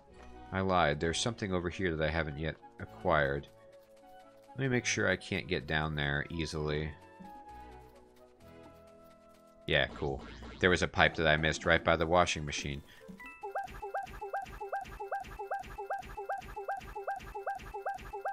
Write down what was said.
I lied. There's something over here that I haven't yet acquired. Let me make sure I can't get down there easily. Yeah, cool. There was a pipe that I missed right by the washing machine.